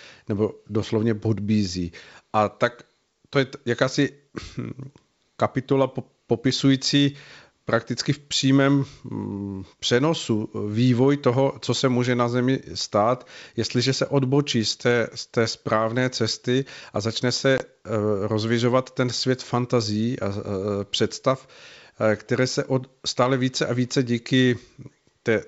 nebo doslovně podbízí. A tak to je jakási kapitola popisující prakticky v přímém mm, přenosu vývoj toho, co se může na Zemi stát, jestliže se odbočí z té, z té správné cesty a začne se e, rozvěžovat ten svět fantazí a e, představ, e, které se od, stále více a více díky té,